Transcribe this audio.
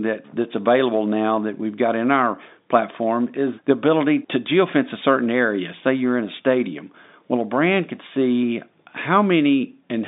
that, that's available now that we've got in our platform is the ability to geofence a certain area. Say you're in a stadium. Well, a brand could see how many and